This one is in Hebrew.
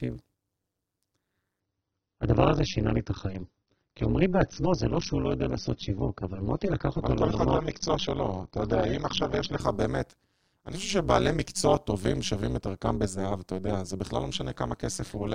הדבר הזה שינה לי את החיים. כי עמרי בעצמו, זה לא שהוא לא יודע לעשות שיווק, אבל מוטי לקח אותו לעולמות... אבל כל אחד והמקצוע שלו. אתה יודע, אם עכשיו יש לך באמת... אני חושב שבעלי מקצוע טובים שווים את ערכם בזהב, אתה יודע, זה בכלל לא משנה כמה כסף הוא עולה,